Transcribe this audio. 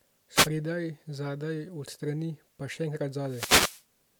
Spredaj, zadaj, od strani, pa še enkrat zadaj.